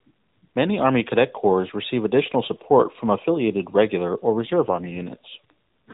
Many Army Cadet corps receive additional support from affiliated Regular or Reserve Army units.